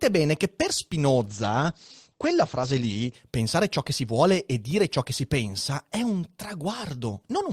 bene che per Spinoza quella frase lì, pensare ciò che si vuole e dire ciò che si pensa, è un traguardo, non